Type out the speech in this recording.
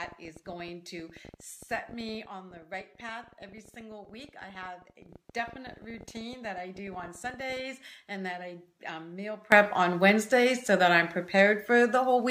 is going to set me on the right path every single week. I have a definite routine that I do on Sundays and that I um, meal prep on Wednesdays so that I'm prepared for the whole